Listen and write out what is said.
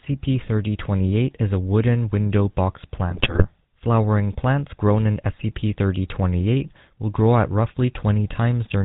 SCP-3028 is a wooden window box planter. Flowering plants grown in SCP-3028 will grow at roughly 20 times their